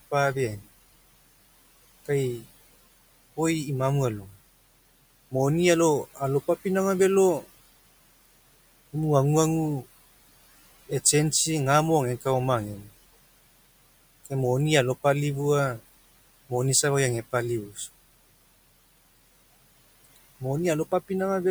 afeaina kai oi imamu alogai. Moni alo alopapinauga felo emu aguagu e'changei ga mo ageka oma agemia. Kai moni alopalifua moni safa oi agepalifuiso, moni alopapinauga